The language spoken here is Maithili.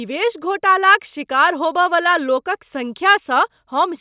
निवेश घोटालाक शिकार होब वाला लोक क सँख्या सँ हम